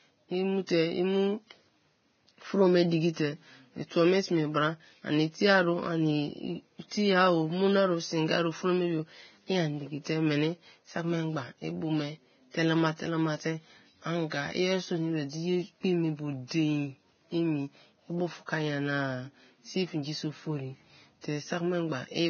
imute i mu furo me dikite tuo me sme bra ani tie ro ani tie-a o, monia o singe o fro me bu i an dikite meni sak memgba i bu me telema, tele ma te ngia yeriso nimi wer i ekpe me bu dein emi i bufka nyan a si finji so ofori te sak memgba